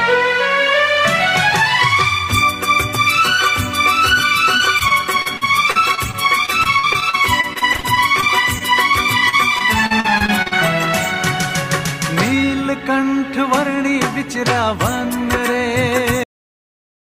कंठ वर्णी विचरा वन रे